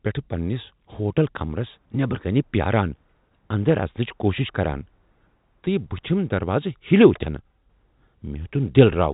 پٮ۪ٹھٕ پنٛنس ہوٹل کمرس نیبرٕ کنہِ پیٛاران انٛدر اژنٕچ کوٗشِش کران، تہٕ یہ بُتھِم دروازٕ ہِلیو تہِ نہٕ ! مےٚ ہیوٚتُن دِل راوُن